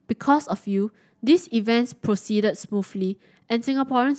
because of you these events proceeded smoothly and Singaporeans